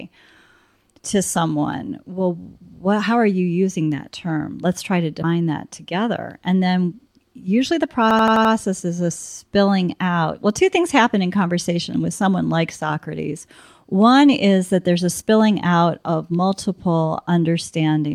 to someone, well, what, how are you using that term? Let's try to define that together. And then usually the process is a spilling out. Well, two things happen in conversation with someone like Socrates. One is that there's a spilling out of multiple understandings